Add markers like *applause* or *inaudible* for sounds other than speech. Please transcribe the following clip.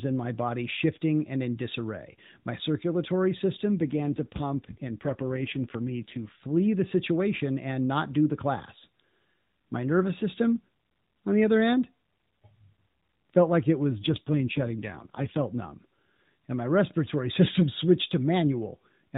in my body shifting and in disarray. My circulatory system began to pump in preparation for me to flee the situation and not do the class. My nervous system, on the other hand, felt like it was just plain shutting down. I felt numb. And my respiratory *laughs* system switched to manual,